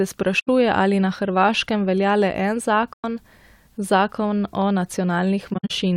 se sprašuje, ali na Hrvaškem velja le en zakon, zakon o nacionalnih manjšinah.